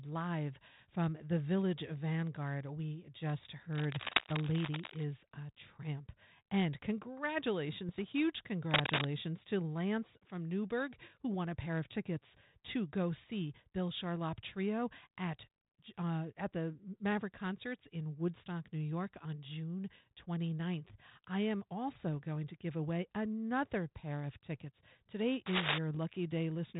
live from the Village Vanguard. We just heard The Lady is a Tramp. And congratulations, a huge congratulations to Lance from Newburgh, who won a pair of tickets to go see Bill Charlap Trio at uh, at the Maverick concerts in Woodstock, New York on June 29th. I am also going to give away another pair of tickets. Today is your lucky day, listeners